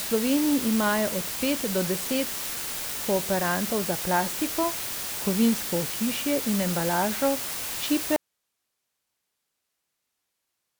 Sloveniji imajo od pet do deset kooperantov za plastiko, kovinsko ohišje in embalažo, čipe